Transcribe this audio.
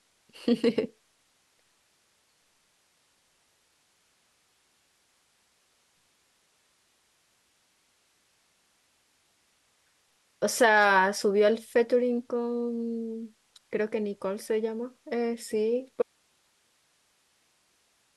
O sea, subió al featuring con, creo que Nicole se llama. Eh, sí,